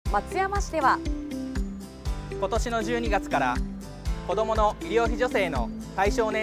松山市では今年の12月から子どもの医療費助成の対象年